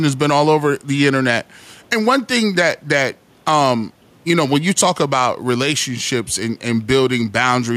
has been all over the internet, and one thing that that um, you know, when you talk about relationships and, and building boundaries